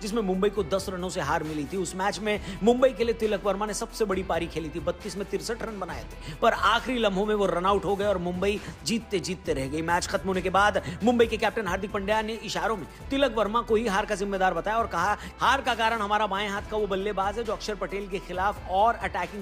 जिसमें मुंबई को दस रनों से हार मिली थी उस मैच में मुंबई के लिए तिलक वर्मा ने सबसे बड़ी पारी खेली थी बत्तीस में तिरसठ रन बनाए थे पर आखिरी लम्हों में वो रनआउट हो गए और मुंबई जीतते जीतते रह गई मैच खत्म होने के बाद मुंबई के कैप्टन हार्दिक पंड्या ने इशारों में तिलक तिलक वर्मा को ही हार का जिम्मेदार बताया और कहा हार का कारण हमारा बाएं हाथ का वो बल्लेबाज है जो अक्षर पटेल के खिलाफ और अटैकिंग